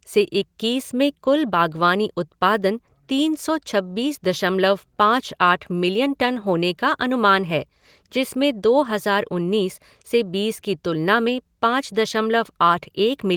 से इक्कीस में कुल बागवानी उत्पादन तीन सौ छब्बीस दशमलव पाँच आठ मिलियन टन होने का अनुमान है जिसमें दो हज़ार उन्नीस से बीस की तुलना में पाँच दशमलव आठ एक